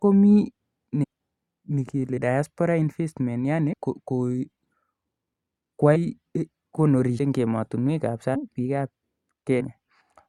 komi ni kele diaspora investment yani koyai konorishet eng' ematunwek ap sang' piik ap Kenya.